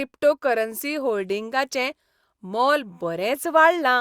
Cryptocurrency होल्डिंगांचें मोल बरेंच वाडलां.